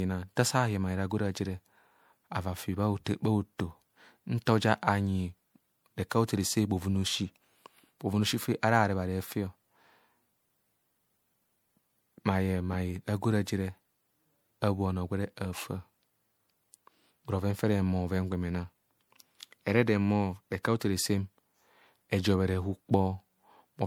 oyina. Nla asa ayema ragora jere ava ata bha hoto nta oja anyi reka a hothere sere bhoven aosi. Bhovanosi fe ha hura rebha rebha fe. Mma ayemai ragora jene abhoa ono gwere afaa ora bhoven fa ehumo bhoven gwere enang ehure eda ehumo reka hothene sem ejobhere hukpo.